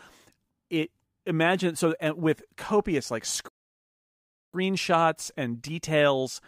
It imagine so with copious like screenshots and details